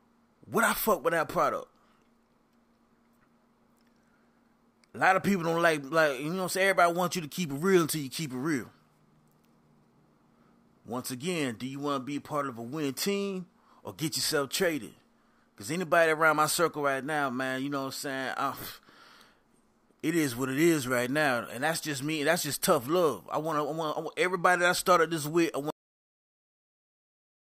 would I fuck with that product? A lot of people don't like like you know say Everybody wants you to keep it real until you keep it real. Once again, do you want to be part of a winning team or get yourself traded? Cause anybody around my circle right now, man, you know what I'm saying. I'm, it is what it is right now, and that's just me. That's just tough love. I want to, I want everybody that I started this with. I want